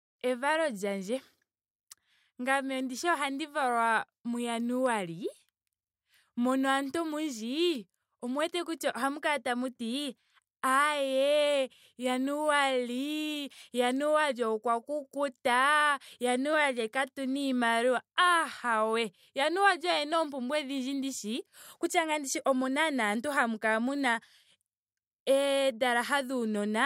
Evalo lyandje. Ngame ndishi ohandi valwa mu januali. mono aantu omundji omu wete kutya ohamu kala tamuti aaee januali januali okwa kukuta, januali katuna iimaliwa. ahawe januali oye ena oompumbwe odhindji ndishi. kutya nee ndi tye omo naana aantu hamu kala muna eendalaha dhuunona.